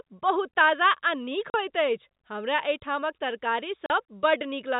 बहुत ताजा आ नीक होयत अछि, हमरा एहि ठामक तरकारीसभ बड्ड नीक